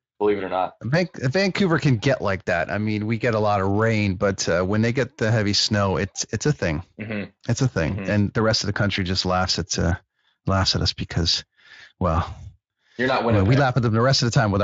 Believe it or not, Vancouver can get like that. I mean, we get a lot of rain, but uh, when they get the heavy snow, it's it's a thing. Mm-hmm. It's a thing, mm-hmm. and the rest of the country just laughs at uh, laughs at us because, well, you're not winning. we laugh at them the rest of the time with